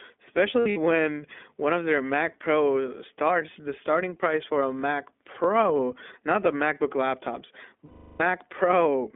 especially when one of their Mac Pro starts the starting price for a Mac Pro, not the MacBook laptops, Mac Pro,